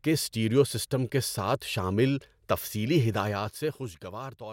کے stereo system کے ساتھ شامل تفصیلی ہدایات سے خوشگوار طور